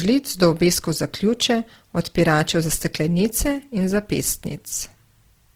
žlic do obeskov za ključe, odpiračev za steklenice in zapestnic.